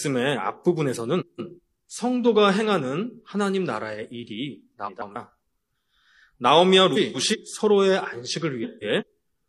앞부분에서는 성도가 행하는 하나님 나라의 일이 나옵니다. 나오미와 룻이 서로의 안식을 위해